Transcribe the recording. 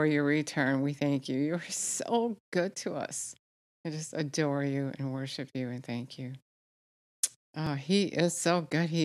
your return. We thank you. You're so good to us. I just adore you and worship you and thank you. Oh, he is so good. He